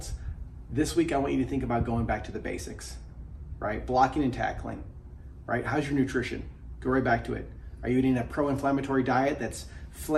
This week, I want you to think about going back to the basics, right? Blocking and tackling, right? How's your nutrition? Go right back to it. Are you eating a pro-inflammatory diet that's flaring